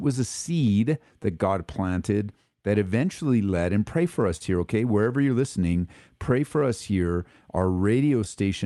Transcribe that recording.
was a seed that God planted that eventually led, and pray for us here, okay? Wherever you're listening, pray for us here, our radio station